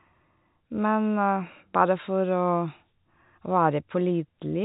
Men bare for å være pålitelig.